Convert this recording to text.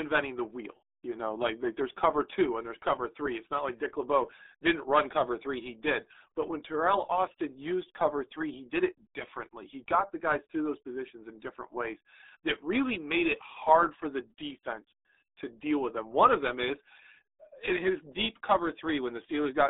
reinventing the wheel, you know, like, like there's cover two and there's cover three. It's not like Dick LeBeau didn't run cover three, he did. But when Teryl Austin used cover three, he did it differently. He got the guys to those positions in different ways that really made it hard for the defense to deal with them. One of them is in his deep cover three when the Steelers got